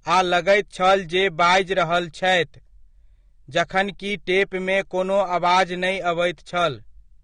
आ लगैत छल जे बाजि रहल छथि जखन कि टेपमे कोनो आवाज नै अबैत छल।